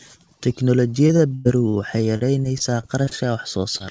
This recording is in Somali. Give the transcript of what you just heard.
Tignoolajiyada beeruhu waxay yaraynaysaa kharashka wax soo